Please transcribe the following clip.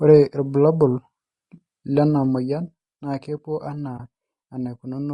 ore irbulabol lena moyian naa kepuo anaa enaikununo